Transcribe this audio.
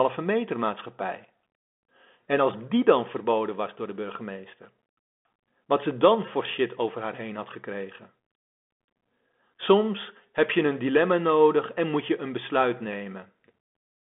meter maatschappij. En als die dan verboden was door de burgemeester. Wat ze dan voor shit over haar heen had gekregen. Soms heb je een dilemma nodig en moet je een besluit nemen.